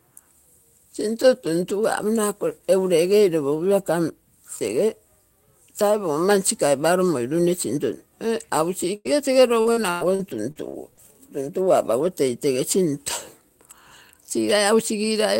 sinto tumtugu apomi a iko egu oilopogipio. Kam tege tai pogomma nsikaipalo moiluine sinto m-ausikige tege louge naugou tumtugu, tuntugu apaguo tei tege sinto. Sigilai ausik gilou